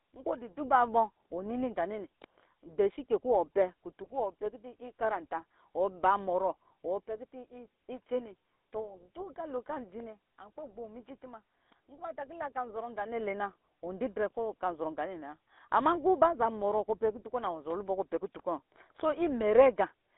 nɛts wɔ nini nga ninɛ deshi ke kɔ wɔ pɛ kutun kɔ wɔn karanta bɔ wɔ pɛ kutu i- itsene tɔ dun aga lo ngbɛ gbo miji tɔma nkɔ bata kɔ kanzɔrɔ nga nɛ lɛ na tɔ wɔn kpɛ zɔrɔ tɔma ama nkɔ ba za mɔrɔ kɔ ɔpɛ kutu kɔ na wɔn zɔrɔ lubɔ kɔ ɔ pɛ kutu kɔ so imɛrɛ aga